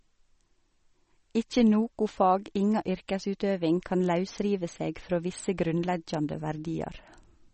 Ikkje noko fag, inga yrkesutøving, kan lausrive seg frå visse grunnleggjande verdiar.